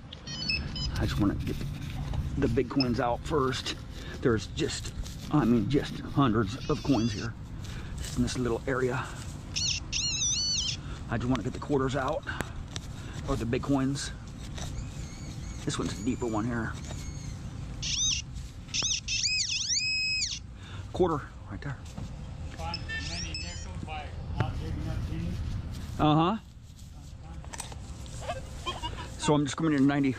I just want to get the big coins out first. There's just, I mean, just hundreds of coins here. Just in this little area. I just want to get the quarters out or the big coins. This one's a deeper one here. quarter right there. Uh-huh. So I'm just going to